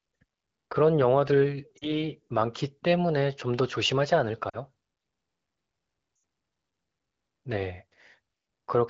그런 영화들이 많기 때문에 좀 더 조심하지 않을까요? 네. 그렇기